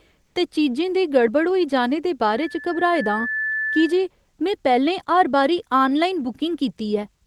ते चीजें दे गड़बड़ होई जीने दे बारे च घबराए दा आं, की जे में पैह्‌लें हर बारी आनलाइन बुकिंग कीती ऐ।